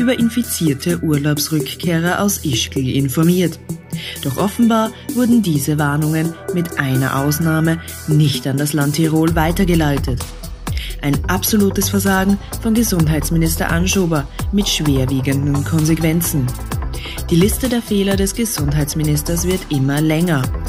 über infizierte Urlaubsrückkehrer aus Ischgl informiert. Doch offenbar wurden diese Warnungen mit einer Ausnahme nicht an das Land Tirol weitergeleitet. Ein absolutes Versagen von Gesundheitsminister Anschober mit schwerwiegenden Konsequenzen. Die Liste der Fehler des Gesundheitsministers wird immer länger.